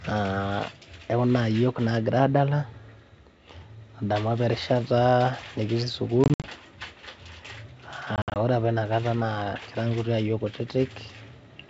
ekuna ayiok nagira adala nadamu apa erishata nikitii sukuul aore apa inakata naa kira inkuti ayiok kutitik